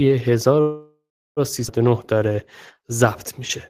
1399 داره ضبط میشه